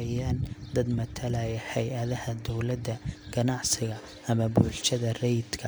dad matalaya hay’adaha dowladda, ganacsiga, ama bulshada rayidka